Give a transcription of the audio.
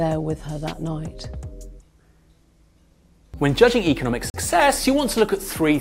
there with her that night. When judging economic success, you want to look at three